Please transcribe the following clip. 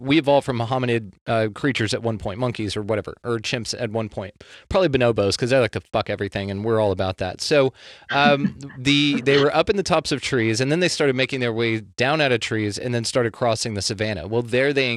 we evolved from hominid uh, creatures at one point, monkeys or whatever, or chimps at one point, probably bonobos because they like to fuck everything, and we're all about that. So um, the they were up in the tops of trees, and then they started making their way down out of trees, and then started crossing the savannah. Well, there they